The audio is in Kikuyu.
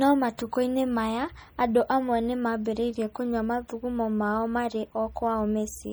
No matukũ-inĩ maya andũ amwe nĩ maambĩrĩirie kũnyua mathugumo mao marĩ o kwao mĩciĩ.